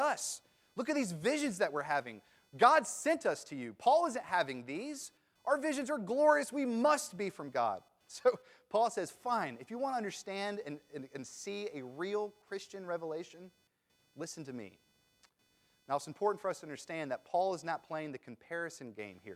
us. Look at these visions that we're having. God sent us to you. Paul isn't having these. Our visions are glorious. We must be from God. So Paul says, fine, if you want to understand and, and, and see a real Christian revelation, listen to me. Now, it's important for us to understand that Paul is not playing the comparison game here.